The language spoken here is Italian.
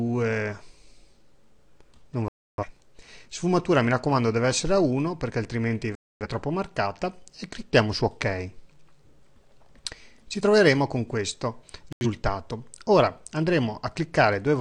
non va male Sfumatura mi raccomando deve essere a 1 perché altrimenti troppo marcata e clicchiamo su ok. Ci troveremo con questo risultato. Ora andremo a cliccare due